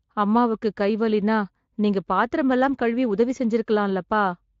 அம்மாவுக்கு கை வலின்னா, நீங்க பாத்திரமெல்லாம் கழுவ உதவி செஞ்சிருக்கலாம்லப்பா....